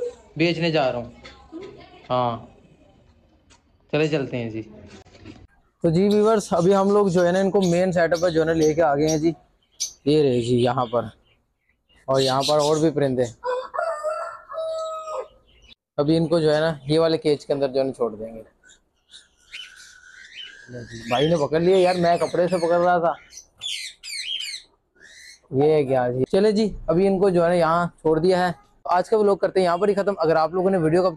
बेचने जा रहा हूँ हाँ चले चलते हैं जी तो जी वीवर्स अभी हम लोग जो है ना इनको मेन सेटअप पर जो है ना लेके आ गए हैं जी ये जी यहाँ पर और यहाँ पर और भी परिंदे अभी इनको जो है ना ये वाले केज के अंदर जो है छोड़ देंगे भाई ने पकड़ लिया यार मैं कपड़े से पकड़ रहा था ये क्या जी चले जी अभी इनको जो है ना यहाँ छोड़ दिया है तो आज का ब्लॉग करते हैं यहाँ पर ही खत्म अगर आप लोगों ने वीडियो को अब